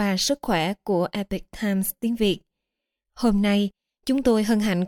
và Sức Khỏe của Epic Times tiếng Việt. Hôm nay, chúng tôi hân hạnh